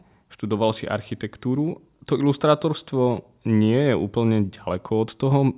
študoval si architektúru. To ilustrátorstvo nie je úplne ďaleko od toho,